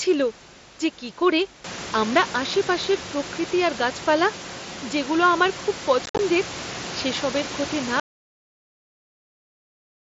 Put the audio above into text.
ছিল যে কী করে আমরা আশেপাশের প্রকৃতি আর গাছপালা যেগুলো আমার খুব পছন্দের, সেসবের ক্ষতি না